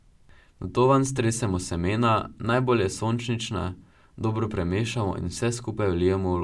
Nato vanj stresemo semena, najbolje sončnična, dobro premešamo in vse skupaj vlijemo v